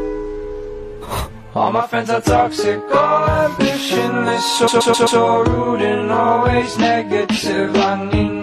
All my friends are toxic, all ambitionless, so rude and always negative. I need